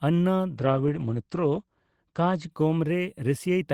ᱟᱱᱱᱟ ᱫᱨᱟᱵᱤᱲ ᱢᱩᱱᱮᱛᱨᱚ ᱠᱟᱡᱜᱚᱢᱨᱮᱭ ᱨᱟᱹᱥᱭᱟᱹᱭ